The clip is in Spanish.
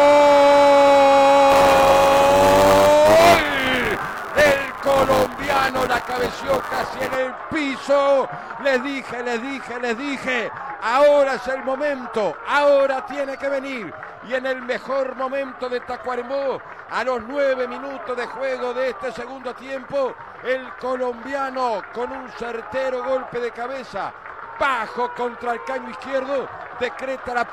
colombiano, la cabeció casi en el piso. Les dije, les dije, les dije, ahora es el momento, ahora tiene que venir. Y en el mejor momento de Tacuarembó, a los nueve minutos de juego de este segundo tiempo, el colombiano con un certero golpe de cabeza, bajo contra el caño izquierdo, decreta la